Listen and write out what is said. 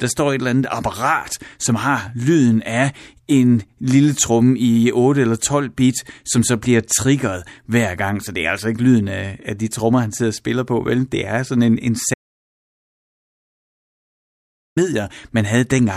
der står et eller andet apparat, som har lyden af en lille tromme i 8 eller 12 bit, som så bliver triggeret hver gang. Så det er altså ikke lyden af, af de trommer, han sidder og spiller på, vel? Det er sådan en, en sample. remedier, man havde dengang.